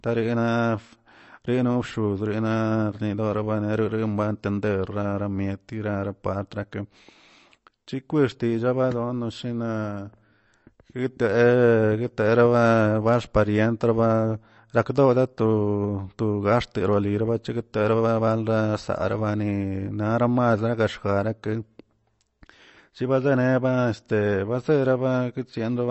targuera renobxosgu¿re naꞌ rdero nomban entender raramiet tirara patraka chikwextillabadon shena gueta guetraba baxt parientba rakdorato to gaxt liroliro legtarobal lasarbarinaramas kigaxtg shibadene este bazieraba siendo